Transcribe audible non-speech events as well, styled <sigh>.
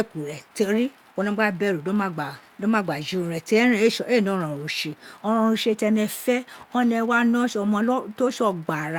ekin re teri wo wi no gba beru do ina gba do ma gba jī urun re teri ren éé ne oronron utse, ororon utse tene fe one <hesitation> oma to tse ogbra